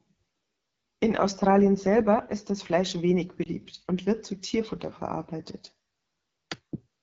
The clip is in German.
In Australien selber ist das Fleisch wenig beliebt und wird zu Tierfutter verarbeitet.